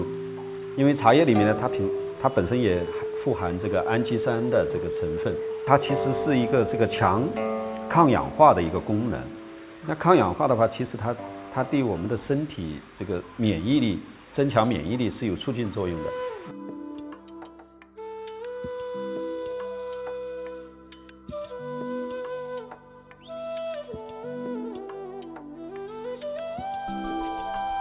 因为茶叶里面呢，它平它本身也富含这个氨基酸的这个成分，它其实是一个这个强抗氧化的一个功能。那抗氧化的话，其实它它对我们的身体这个免疫力。增强免疫力是有促进作用的。